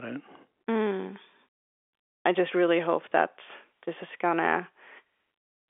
it. Mm. I just really hope that this is gonna